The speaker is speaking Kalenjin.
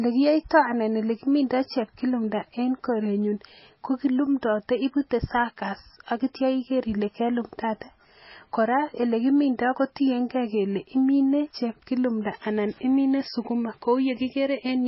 olekiyoitoi anan olekimindoi chepkilumta eng korenyu ko kilumtotei, ipute succers akitio iker ile kelumtate. Kora olekimindoi ko tiengei kele imine chepkilumta anan imine sukuma. Kouye kigere enyu